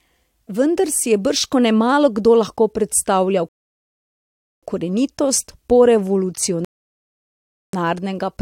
Vendar si je bržkone malokdo lahko predstavljal korenitost porevolucionarnega